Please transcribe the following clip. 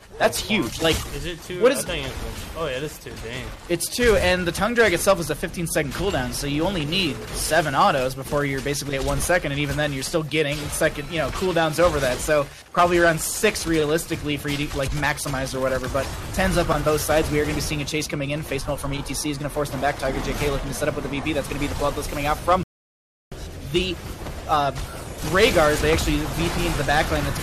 That's huge. Like is it two? What is? It, oh yeah, that's two. Dang. It's two, and the tongue drag itself is a 15 second cooldown, so you only need seven autos before you're basically at one second, and even then you're still getting second you know cooldowns over that. So probably around six realistically for you to like maximize or whatever. But tens up on both sides. We are going to be seeing a chase coming in. Face melt from ETC is going to force them back. Tiger JK looking to set up with a VP. That's going to be the bloodlust coming out from the uh, is they actually VP into the backline that's